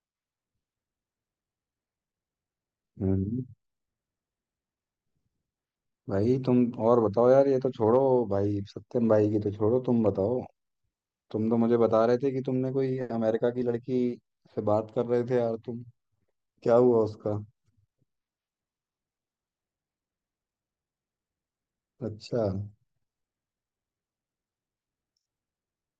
हम्म भाई तुम और बताओ यार ये तो छोड़ो भाई सत्यम भाई की तो छोड़ो तुम बताओ तुम तो मुझे बता रहे थे कि तुमने कोई अमेरिका की लड़की से बात कर रहे थे यार तुम क्या हुआ उसका अच्छा